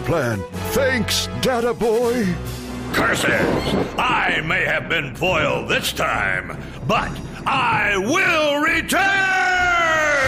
plan. Thanks, Databoy. Curses! I may have been foiled this time, but I will return!